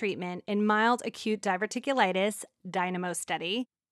treatment in mild acute diverticulitis, DINAMO study, a